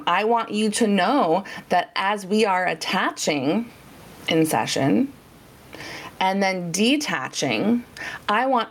I want you to know that as we are attaching in session and then detaching, I want